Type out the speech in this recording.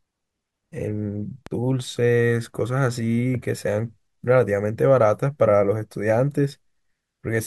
en dulces, cosas así que sean relativamente baratas para los estudiantes. Porque